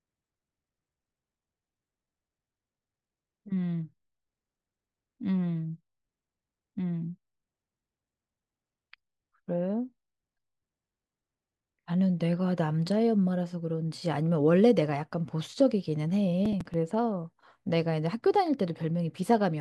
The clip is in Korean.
음, 음, 음. 그래? 나는 내가 남자의 엄마라서 그런지 아니면 원래 내가 약간 보수적이기는 해. 그래서 내가 이제 학교 다닐 때도 별명이